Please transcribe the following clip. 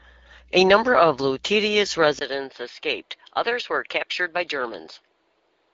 A number of the Lutetia's residents escaped; others were captured by the Germans.